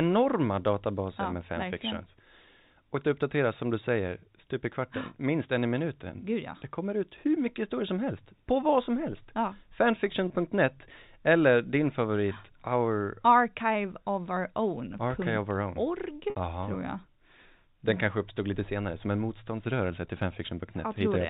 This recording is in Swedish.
enorma databaser ja, med fanfictions. Verkligen. Och det uppdateras som du säger, stup i kvarten, minst en i minuten. Gud, ja. Det kommer ut hur mycket historier som helst, på vad som helst. Ja. Fanfiction.net eller din favorit, our... Archive of our own. Archive of our own. Org, Aha. tror jag. Den kanske uppstod lite senare som en motståndsrörelse till fanfiction.net, jag hittar jag